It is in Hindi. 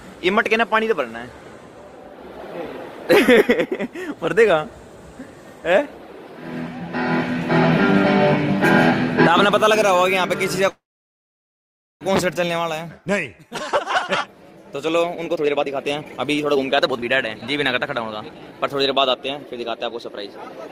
इमट के ना पानी तो भरना है भर देगा आपने पता लग रहा होगा कि यहाँ पे किसी का कॉन्सर्ट चलने वाला है नहीं तो चलो उनको थोड़ी देर बाद दिखाते हैं अभी थोड़ा घूम के आते बहुत भीड़ है जी भी ना करता खड़ा होगा पर थोड़ी देर बाद आते हैं फिर दिखाते हैं आपको सरप्राइज़